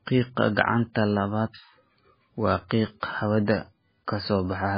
Qiiqa gacanta labaad waa qiiq hawada ka soo baxa